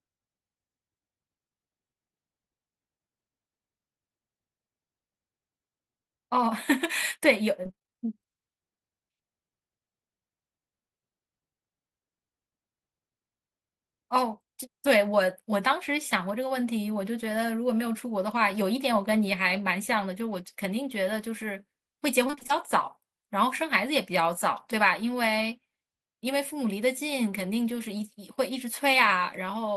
哦，对，有，哦，这对，我我当时想过这个问题，我就觉得如果没有出国的话，有一点我跟你还蛮像的，就是我肯定觉得就是会结婚比较早，然后生孩子也比较早，对吧？因为因为父母离得近，肯定就是一一会一直催啊，然后